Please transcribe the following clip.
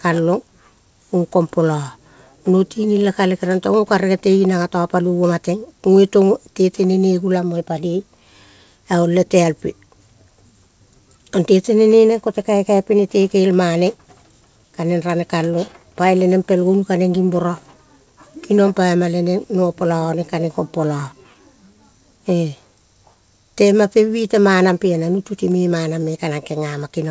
kalong go kompolo ah. No tinging le kale tong oh karege te inaga ah, topaloi ama tent, goge togo. Nete tene ne gulang mo yo paloi aole teal pe. Tetene nenang ko te kaikai pine te kel maneng, kaneng rane kalong pai leneng pel gonu kaneng ging boro, kinong paima leneng nopolo oneng kaneng gong polo ah. Tempape bi temana pea na nutu me ma nang me kanang. Kengamame keniong